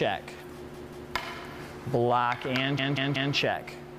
check. Block and check.